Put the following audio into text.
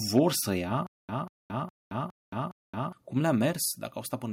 vor să ia, cum le-a mers, dacă au stat până